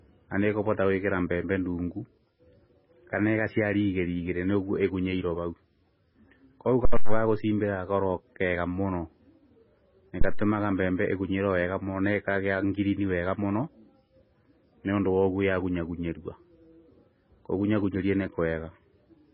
na nĩkũvota gwĩkĩra mbembe ndungu kana ĩgaciari igĩri igirĩ nĩũguo ĩgunyĩirwo vau koguo kaũndũ ga gũcimbĩra gakoragwo kega mũno nĩgatũmaga mbembe ĩgunyĩro wega mũno nekagĩa ngirini wega mũno, nĩũndũ woguo yagunyagunyĩrua. kũgunyagunyirua nĩkwega.